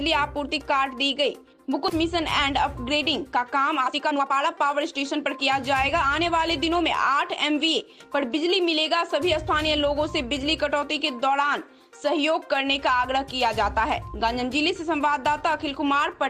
आपूर्ति काट दी गई मुकुंदपुर ट्रांसमिशन एंड अपग्रेडिंग का काम आसिका नुआपाड़ा पावर स्टेशन पर किया जाएगा आने वाले दिनों में 8 एम पर बिजली मिलेगा सभी स्थानीय लोगों से बिजली कटौती के दौरान सहयोग करने का आग्रह किया जाता है गंजम जिले ऐसी संवाददाता अखिल कुमार